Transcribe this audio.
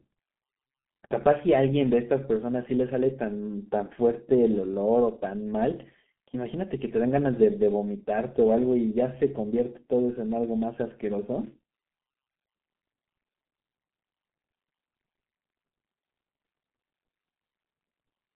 capaz si a alguien de estas personas sí le sale tan, tan fuerte el olor o tan mal, que imagínate que te dan ganas de, de vomitarte o algo y ya se convierte todo eso en algo más asqueroso.